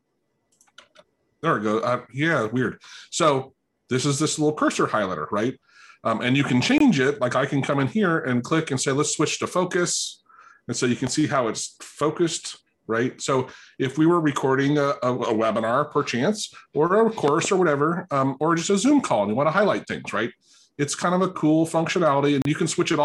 There it goes. Uh, yeah, weird. So this is this little cursor highlighter, right? Um, and you can change it. Like I can come in here and click and say, let's switch to focus. And so you can see how it's focused, right? So if we were recording a, a, a webinar, perchance, or a course or whatever, um, or just a Zoom call and you want to highlight things, right? It's kind of a cool functionality, and you can switch it